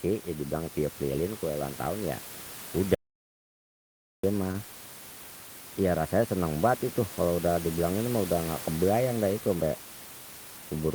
sih dibilang tiup lilin kue ulang tahun ya udah aye mah, ya rasanya seneng banget itu kalau udah dibilangin mah udah nggak kebayang dah itu ampe ubur